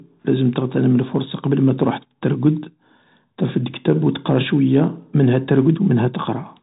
لازم نغتنم الفرصة قبل ما تروح ترقد ترفد كتاب و تقرا شوية منها ترقد منها تقرا.